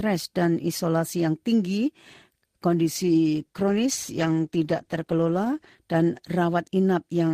stres dan isolasi yang tinggi kondisi kronis yang tidak terkelola, dan rawat inap yang